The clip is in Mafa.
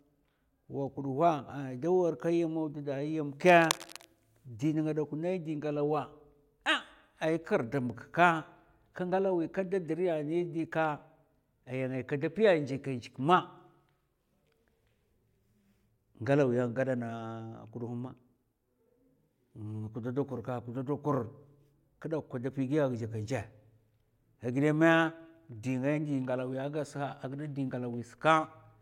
wa kudhum a da warkai yama awudda a yam kè di nènga dauk nara di ngalawa èhh ai kir dumgka ka ngalawi kada dirya ni di ka aya ngai kada piya nzzèkènèk ma ngalawi a ngada na kudhum ma kthokokur ka kthokokur kdauk kada pi giya nzèkènzèk a ghidèmè di ngay di ngalawi a ghad sa a ghidè di ngalawi ska